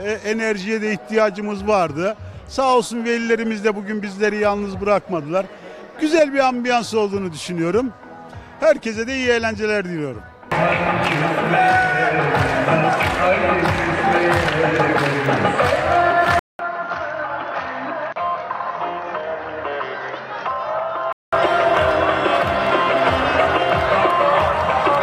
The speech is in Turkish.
e, enerjiye de ihtiyacımız vardı. Sağ olsun velilerimiz de bugün bizleri yalnız bırakmadılar. Güzel bir ambiyans olduğunu düşünüyorum. Herkese de iyi eğlenceler diliyorum.